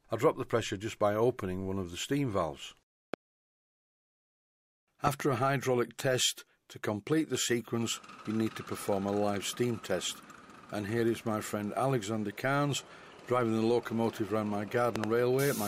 I dropped the pressure just by opening one of the steam valves. After a hydraulic test, to complete the sequence, you need to perform a live steam test. And here is my friend Alexander Carnes driving the locomotive round my garden railway at my